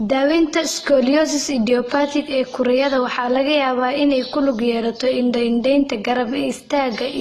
Daawaynta scoliosis idiopathic ee kurayda waxa laga yaabaa inay ku lug yeelato indho-indhayn, garab istaag